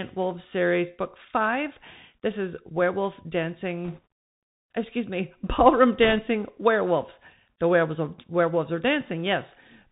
Wolves series, book five. This is werewolf dancing, excuse me, ballroom dancing werewolves. The werewolves are, werewolves are dancing, yes,